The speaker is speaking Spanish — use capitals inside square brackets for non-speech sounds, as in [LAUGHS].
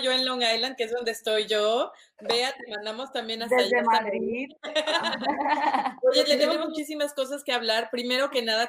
yo en Long Island, que es donde estoy yo. Vea, te mandamos también hasta Desde allá. Madrid. [LAUGHS] oye, tenemos muchísimas cosas que hablar. Primero que nada,